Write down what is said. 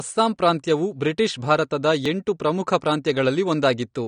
ಅಸ್ಸಾಂ ಪ್ರಾಂತ್ಯವು ಬ್ರಿಟಿಷ್ ಭಾರತದ ಎಂಟು ಪ್ರಮುಖ ಪ್ರಾಂತ್ಯಗಳಲ್ಲಿ ಒಂದಾಗಿತ್ತು.